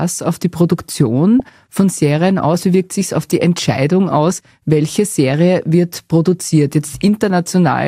das auf die Produktion von Serien aus? Wie wirkt sich es auf die Entscheidung aus, welche Serie wird produziert, jetzt international,